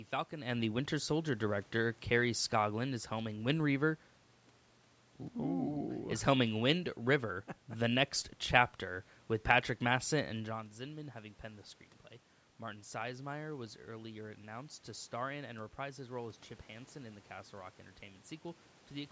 Falcon and the Winter Soldier director, Kari Skogland, is helming Wind River. Ooh. Ooh is helming Wind River, the next chapter, with Patrick Massett and John Zinman having penned the screenplay. Martin Sensmeier was earlier announced to star in and reprise his role as Chip Hansen in the Castle Rock Entertainment sequel to the